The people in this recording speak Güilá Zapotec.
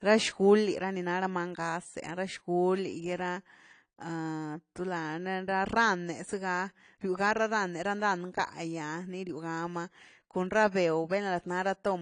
ra xguly ra ni ná ra many gaz’e ah, ra xguly’gy ra tulá, ne ra ran’e zëga, ryw ga ra ran’e ra ran ngá’gy ah, ní ryw gama, cun ra bew vel lat na ra tom